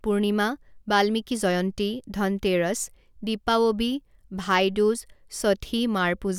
পূৰ্ণিমা, বাল্মিকী জয়ন্তী, ধনতেৰচ, দিপাৱৱী, ভাই দুজ, ষঠী মাৰ পূজা